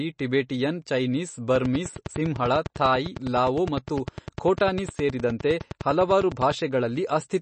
Tibetan, Chinese, Burmese, Sinhala, Thai, Lao ಮತ್ತು Khotanese ಸೇರಿದಂತೆ ಹಲವಾರು ಭಾಷೆಗಳಲ್ಲಿ